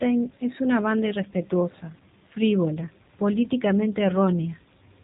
es una banda irrespetuosa, frívola, políticamente errónea.